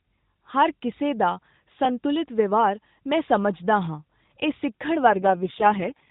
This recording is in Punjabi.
ਹਰ ਕਿਸੇ ਦਾ ਸੰਤੁਲਿਤ ਵਿਵਹਾਰ ਮੈਂ ਸਮਝਦਾ ਹਾਂ ਇਹ ਸਿੱਖਣ ਵਰਗਾ ਵਿਸ਼ਾ ਹੈ,